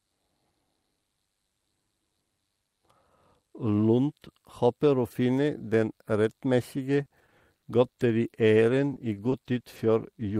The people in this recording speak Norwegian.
Lund håper å finne den rettmessige godterieieren i god tid før